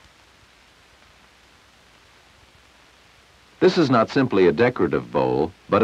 This is not simply a decorative bowl, but